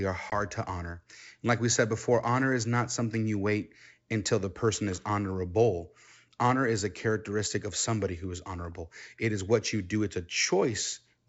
are hard to honor. And like we said before, honor is not something you wait until the person is honorable. Honor is a characteristic of somebody who is honorable. It is what you do. It's a choice